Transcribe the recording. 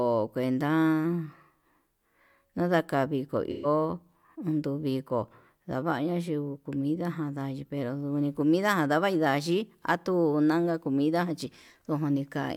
kuenta, nada ka'a viko iho cuenta viko ndavaña yuu kuendo comida ján va'í pero nduni comiján ndavai ndayii atunan nda comida chí joni